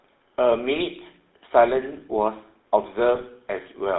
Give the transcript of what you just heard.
a minute's silence was observed as well